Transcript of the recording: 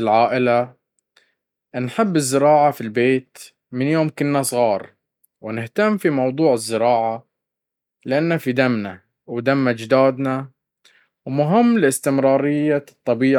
العائلة نحب الزراعة في البيت من يوم كنا صغار ونهتم في موضوع الزراعة لأنه في دمنا ودم أجدادنا ومهم لإستمرارية الطبيعة